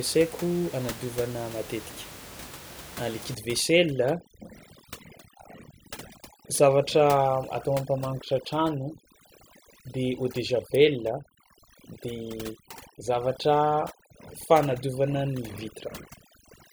ampiasaiko anadiovana matetika: a liquide vaisselle, a- zavatra atao hampamangitra trano de eau de javel de zavatra fanadiovana ny vitra.